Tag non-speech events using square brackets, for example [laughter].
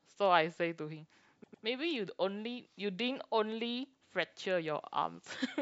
so I say to him maybe you only you didn't only fracture your arm [laughs]